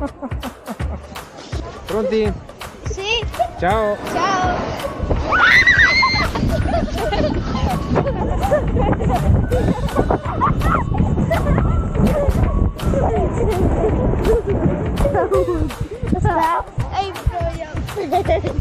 ha Pronti? Sì. Ciao. Ciao. Stop. Ai,